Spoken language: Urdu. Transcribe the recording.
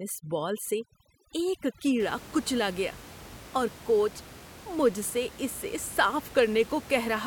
بال سے ایک کیڑا کچلا گیا اور کوچ مجھ سے اسے صاف کرنے کو کہہ رہا